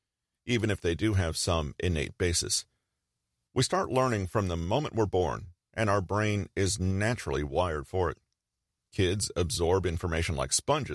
even if they do have some innate basis. We start learning from the moment we're born, and our brain is naturally wired for it. Kids absorb information like sponges,